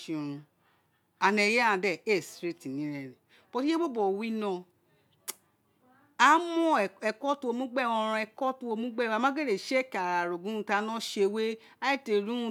sé urun and eyé ghan éè straight ni ira ẹrẹn but iren bọbọ wino aghan ma eke ti wo mu gbe ọrọnrọn wo mu gbe ama ghele check ara ro gin urun aghan no sé wé aghan téri urun